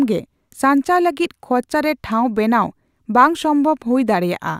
ᱜᱮ ᱥᱟᱸᱧᱪᱟᱣ ᱞᱟᱜᱤᱫ ᱠᱷᱚᱨᱪᱟ ᱨᱮ ᱴᱷᱟᱣ ᱵᱮᱱᱟᱣ ᱵᱟᱝᱥᱚᱢᱵᱷᱚᱵ ᱦᱩᱭ ᱫᱟᱲᱮᱭᱟᱼᱟ ᱾